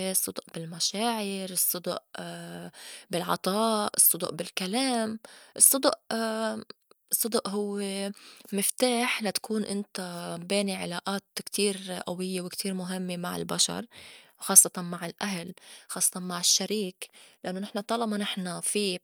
الصّدُئ بالمشاعر، الصّدُئ بالعطاء، الصّدُئ بالكلام. الصّدُئ- الصّدئ هوّ مفتاح لا تكون إنت باني عِلائات كتير أويّة وكتير مُهمّة مع البشر وخاصّتاً مع الأهل، خاصّتاً مع الشّريك، لأنّو نحن طالما نحن في